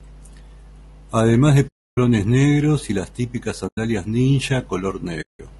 Además de pantalones negros y las típicas sandalias ninja color negro.